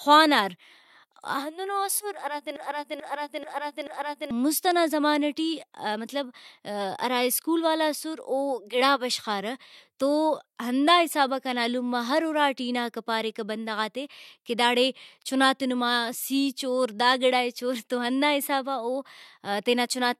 خوانار۔ ہندنو اسر ہرا تینا مُست ئنا زمانہ ٹی مطلب ہرا اسکول والا اسر او گڑا بشخارہ تو ہندا حسابا کنا لمہ ہر اُراٹی ہناکہ پاریکہ بندغاتے کہ داڑے چھناتے نما سی چوردا گڑائے چور تو ہندا حسابا او تینا چھنا